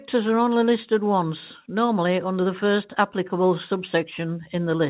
Characters are only listed once, normally under the first applicable subsection in the